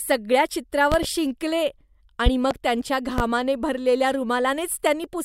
सगळ्या चित्रावर शिंकले आणि मग त्यांच्या घामाने भरलेल्या रुमालानेच त्यांनी